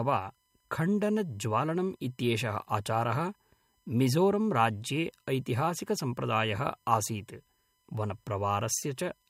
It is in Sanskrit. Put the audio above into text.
अथवा खण्डनज्वालनम् इत्येषः आचारः मिज़ोरंराज्ये ऐतिहासिकसंप्रदायः आसीत्, वनप्रवारस्य च